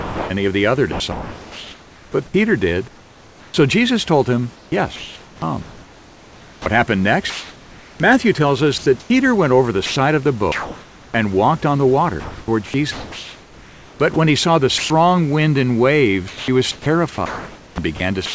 not any of the other disciples. But Peter did. So Jesus told him, Yes, come. What happened next? Matthew tells us that Peter went over the side of the boat and walked on the water toward Jesus. But when he saw the strong wind and waves, he was terrified and began to